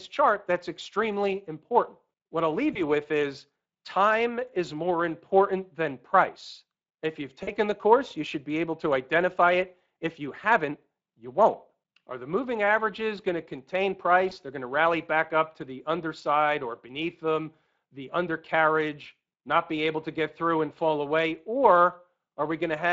chart that's extremely important. What I'll leave you with is time is more important than price. If you've taken the course, you should be able to identify it. If you haven't, you won't. Are the moving averages going to contain price? They're going to rally back up to the underside or beneath them, the undercarriage, not be able to get through and fall away? Or are we going to